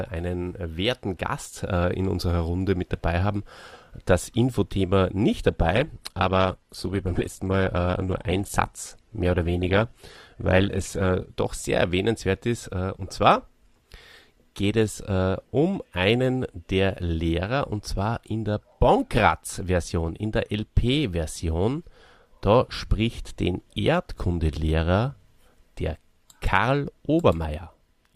einen werten Gast äh, in unserer Runde mit dabei haben, das Infothema nicht dabei, aber so wie beim letzten Mal äh, nur ein Satz, mehr oder weniger, weil es äh, doch sehr erwähnenswert ist. Äh, und zwar geht es äh, um einen der Lehrer und zwar in der Bonkratz-Version, in der LP-Version. Da spricht den Erdkundelehrer der Karl Obermeier,